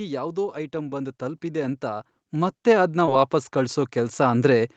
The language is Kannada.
ಯಾವ್ದೋ ಐಟಮ್ ಬಂದ್ ತಲ್ಪಿದೆ ಅಂತ ಮತ್ತೆ ಅದ್ನ ವಾಪಾಸ್ ಕಳ್ಸೋ ಕೆಲ್ಸ ಅಂದ್ರೆ